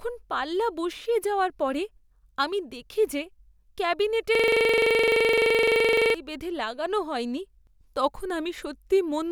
পাল্লা বসিয়ে যাওয়ার পরে আমি দেখি যে ক্যাবিনেটের বেঁধে লাগানো হয়নি, তখন আমি সত্যিই